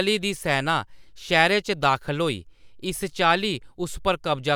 अली दी सैना शैह्‌रै च दाखल होई, इस चाल्ली उस पर कब्जा